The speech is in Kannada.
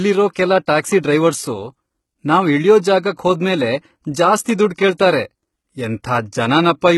ಇಲ್ಲಿರೋ ಕೆಲ ಟ್ಯಾಕ್ಸಿ ಡ್ರೈವರ್ಸು ನಾವ್ ಇಳ್ಯೋ ಜಾಗಕ್ ಹೋದ್ಮೇಲೆ ಜಾಸ್ತಿ ದುಡ್ಡ್ ಕೇಳ್ತಾರೆ, ಎಂಥಾ ಜನನಪ್ಪಾ